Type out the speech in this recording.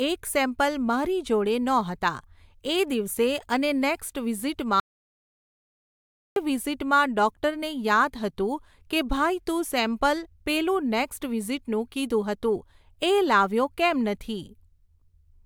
એક સૅમ્પલ મારી જોડે નહોતા એ દિવસે અને નૅક્સ્ટ વિઝિટમાં વિઝિટમાં ડૉક્ટરને યાદ હતું કે ભાઈ તું સૅમ્પલ પેલું નૅક્સ્ટ વિઝિટનું કીધું હતું એ લાવ્યો કેમ નથી